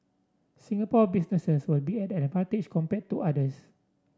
Singapore businesses will be at an advantage compared to others